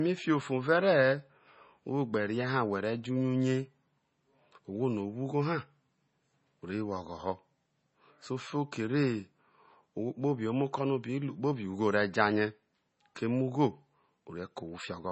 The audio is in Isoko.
emefiho̱ fofou vere he̱ ugho gbe rie ha whe̱ re jo uyuye owho no̱ owo ugho ha o re wo ogho ho̱ oo u fo keke owho kpobiwo omoko no̱ a bi ro ugho re̱ ja rie keme ugho e̱re̱ ke̱ fi ogho